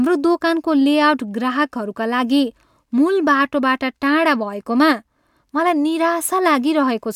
हाम्रो दोकानको लेआउट ग्राहकहरूका लागि मुूल बाटोबाट टाढा भएकोमा मलाई निराशा लागिरहेको